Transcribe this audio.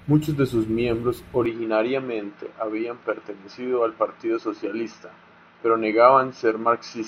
Muchos de sus miembros originariamente habían pertenecido al Partido Socialista pero negaban ser marxistas.